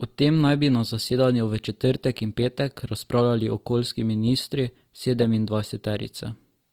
O tem naj bi na zasedanju v četrtek in petek razpravljali okoljski ministri sedemindvajseterice.